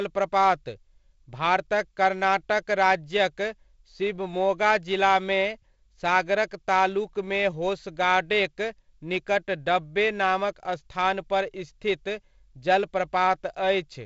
जलप्रपात, भारतक कर्नाटक राज्यक शिवमोगा जिलामे, सागर तालुकमे होसगाडेक निकट, डब्बे नामक स्थानपर स्थित जलप्रपात अछि।